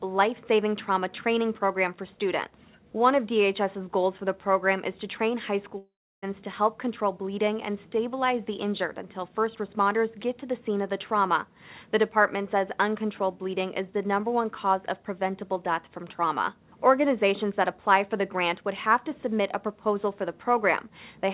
life saving trauma training program for students. One of DHS's goals for the program is to train high school students to help control bleeding and stabilize the injured until first responders get to the scene of the trauma. The department says uncontrolled bleeding is the number one cause of preventable death from trauma organizations that apply for the grant would have to submit a proposal for the program. They